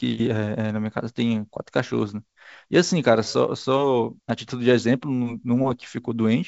aqui é, é, na minha casa tem quatro cachorros, né? E, assim, cara, só, só a título de exemplo, num- numa que ficou doente,